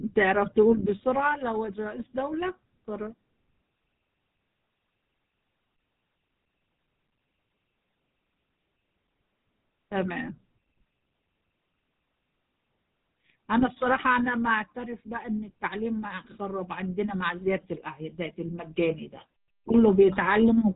تعرف تقول بسرعة لو رئيس دولة قرر تمام أنا الصراحة أنا ما أعترف بقى إن التعليم ما خرب عندنا مع زيادة الأعداد المجاني ده كله بيتعلم